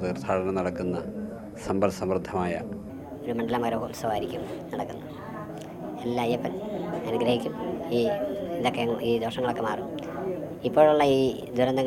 തീർത്ഥാടനം നടക്കുന്ന സമ്പൽ സമൃദ്ധമായ ഒരു മണ്ഡല മകരോത്സവമായിരിക്കും നടക്കുന്നത് എല്ലാ അയ്യപ്പൻ അനുഗ്രഹിക്കും ഈ ഇതൊക്കെ ഈ ദോഷങ്ങളൊക്കെ മാറും ഇപ്പോഴുള്ള ഈ ദുരന്തങ്ങളെ